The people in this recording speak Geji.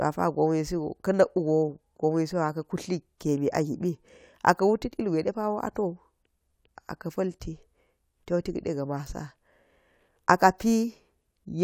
tohapa gwon wiso ka̱ na̱ wo go, go wi sa a ka̱ kutl gemi a gi bi a ka wutit ilgwe de pawo a towu a ka̱ pa̱ ti to tik de ga̱ masa, a ka pi